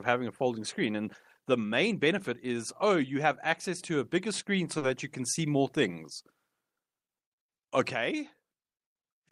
having a folding screen? And the main benefit is oh, you have access to a bigger screen so that you can see more things. Okay?